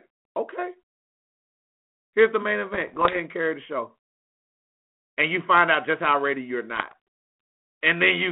okay, here's the main event. Go ahead and carry the show. And you find out just how ready you're not. And then you